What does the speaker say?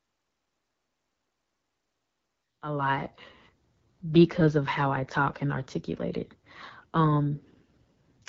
I was called the white girl a lot because of how I talk and articulate it. Um,